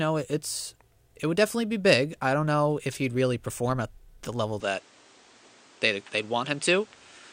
know, it's it would definitely be big. I don't know if he'd really perform at the level that they they'd want him to.